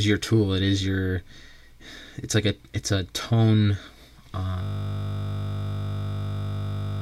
your tool. It is your it's like a it's a tone um